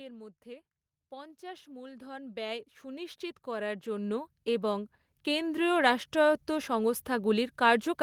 মধ্যে, পঞ্চাশ মূলধন ব্যয় সনুিশ্চিত করার জন্য এবং কেন্দ্রীয় রাষ্ট্রায়ত্ত সংস্থাগুলির কার্যকারিতা,